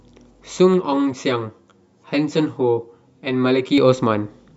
Song Ong Siang Hanson Ho and Maliki Osman